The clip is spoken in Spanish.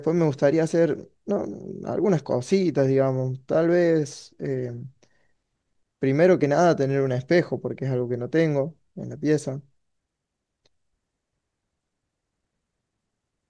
después me gustaría hacer no, algunas cositas, digamos. Tal vez, eh, primero que nada, tener un espejo, porque es algo que no tengo en la pieza.